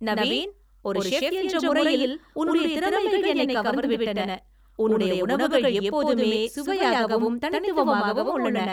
நவீன், ஒரு செஃப் என்ற முறையில் உன்னுடைய திறமைகள் என்னைக் கவர்ந்து விட்டன. உன்னுடைய உணவுகள் எப்போதுமே சுவையாகவும் தனித்துவமாகவும் உள்ளன.